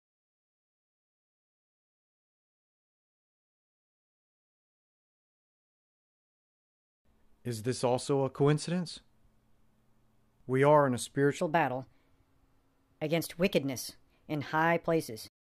Is this also a coincidence? We are in a spiritual battle against wickedness in high places.